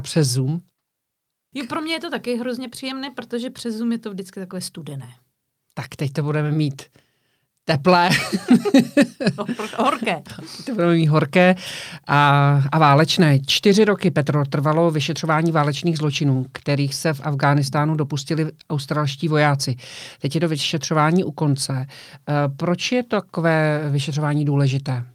přes Zoom. Jo, pro mě je to taky hrozně příjemné, protože přes Zoom je to vždycky takové studené. Tak teď to budeme mít teplé. horké. To bylo mý horké a, a válečné. Čtyři roky Petro trvalo vyšetřování válečných zločinů, kterých se v Afghánistánu dopustili australští vojáci. Teď je to vyšetřování u konce. E, proč je takové vyšetřování důležité?